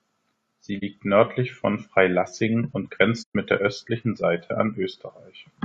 Sie liegt nördlich von Freilassing und grenzt mit der östlichen Seite an Österreich.